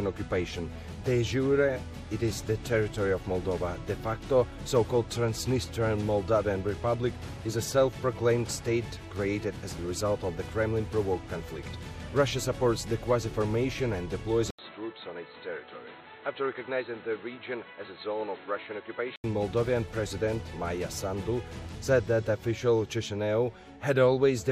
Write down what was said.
Russian occupation. De jure, it is the territory of Moldova. De facto, so-called Transnistrian Moldavian Republic is a self-proclaimed state created as the result of the Kremlin-provoked conflict. Russia supports the quasi-formation and deploys its troops on its territory. After recognizing the region as a zone of Russian occupation, Moldovan President Maia Sandu said that official Chisinau had always